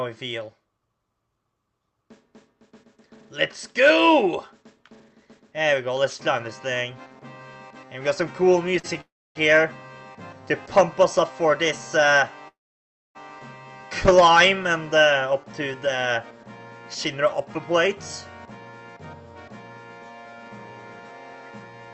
you feel. Let's go! There we go, let's climb this thing. And we got some cool music here to pump us up for this uh, climb and uh, up to the Shinra upper plates.